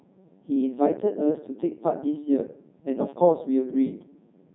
he invited us to take part this year and of course we agreed